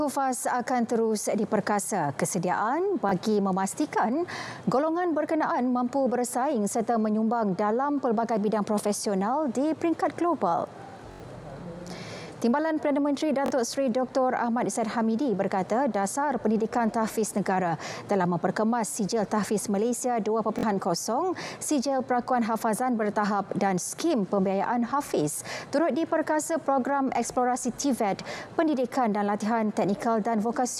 hufaz akan terus diperkasa kesediaan bagi memastikan golongan berkenaan mampu bersaing serta menyumbang dalam pelbagai bidang profesional di peringkat global. Timbalan Perdana Menteri Datuk Seri Dr. Ahmad Isad Hamidi berkata dasar pendidikan tahfiz negara telah memperkemas sijil tahfiz Malaysia 2.0, sijil perakuan hafazan bertahap dan skim pembiayaan hafiz turut diperkasa program eksplorasi TVET, e pendidikan dan latihan teknikal dan